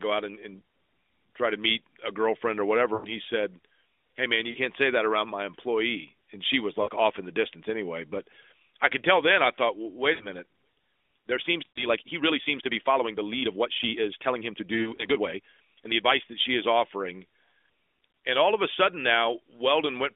go out and, and try to meet a girlfriend or whatever? he said hey man, you can't say that around my employee. And she was like off in the distance anyway. But I could tell then, I thought, well, wait minute. There seems to like, he really seems to be following the lead of what she is telling him to do in a good way and the advice that she is offering. And all of a sudden now, Wheldon went